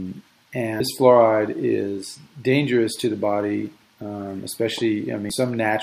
and this fluoride is dangerous to the body, um, especially, I mean, some